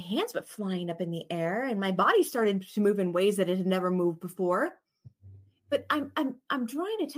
hands were flying up in the air and my body started to move in ways that it had never moved before but i'm i'm i'm drawing